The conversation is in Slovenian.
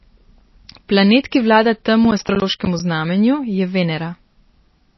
Planet, ki vlada temu astrološkemu znamenju, je Venera.